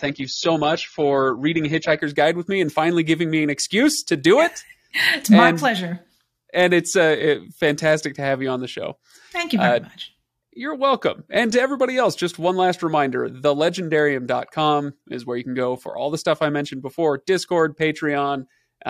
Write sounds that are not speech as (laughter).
thank you so much for reading Hitchhiker's Guide with me and finally giving me an excuse to do it. (laughs) it's my pleasure. And it's uh, it, fantastic to have you on the show. Thank you very uh, much. You're welcome. And to everybody else, just one last reminder thelegendarium.com is where you can go for all the stuff I mentioned before Discord, Patreon,